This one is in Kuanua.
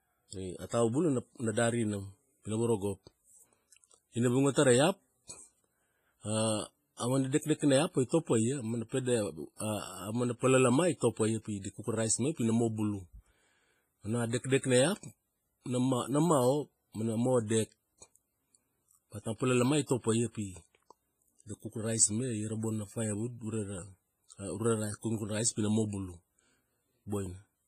a tava bula na, na dari nam pi na varogop. Ina vungia tara ra iap avana dekdek na iap pai topa ia, mana pede a palalama i topaia pi di cook ra rice me pi na mo bulu. Ona a dekdek na iap, na ma, na mao, ma na mo dek. But a palalama i to pa ia pi da kuk ra rice me ia ra bona firewood ure ra, ure ra kunuk na rice pi na mo bulu. Boina.